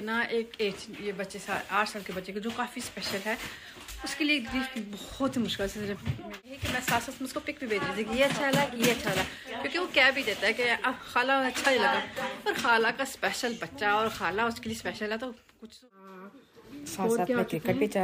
लेना एक एज ये बच्चे आठ साल के बच्चे का जो काफ़ी स्पेशल है उसके लिए गिफ्ट बहुत ही मुश्किल से यही कि मैं साथ साथ में उसको पिक भी भेज दी कि ये अच्छा लगा ये अच्छा लगा क्योंकि वो कह भी देता है कि अब खाला अच्छा ही लगा और खाला का स्पेशल बच्चा और खाला उसके लिए स्पेशल है तो कुछ साथ साथ में क्रिकेट भी चल